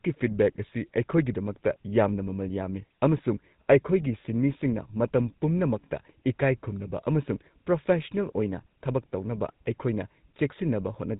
feedback ꯑꯁꯤ ꯑꯩꯈꯣꯏꯒꯤꯗꯃꯛꯇ ꯌꯥꯝꯅ ꯃꯃꯜ ꯌꯥꯝꯃꯤ, ꯑꯃꯁꯨꯡ ꯑꯩꯈꯣꯏꯒꯤ ꯁꯤꯟꯃꯤꯁꯤꯡꯅ ꯃꯇꯝ ꯄꯨꯝꯅꯃꯛꯇ ꯏꯀꯥꯏ ꯈꯨꯝꯅꯕ ꯑꯃꯁꯨꯡ ꯄ꯭ꯔꯣꯐꯦꯁꯁꯟꯅꯦꯜ ꯑꯣꯏꯅ ꯊꯕꯛ ꯇꯧꯅꯕ ꯑꯩꯈꯣꯏꯅ ꯆꯦꯛꯁꯤꯟꯅꯕ ꯍꯣꯠꯅꯒꯅꯤ